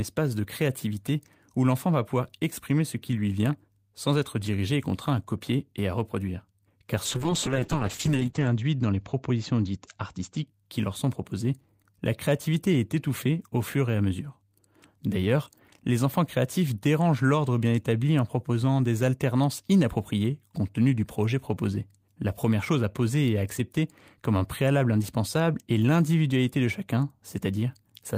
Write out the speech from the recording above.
espace de créativité où l'enfant va pouvoir exprimer ce qui lui vient sans être dirigé et contraint à copier et à reproduire Car souvent cela étant la finalité induite dans les propositions dites artistiques qui leur sont proposées, la créativité est étouffée au fur et à mesure. D'ailleurs, les enfants créatifs dérangent l'ordre bien établi en proposant des alternances inappropriées compte tenu du projet proposé. La première chose à poser et à accepter comme un préalable indispensable est l'individualité de chacun, c'est-à-dire sa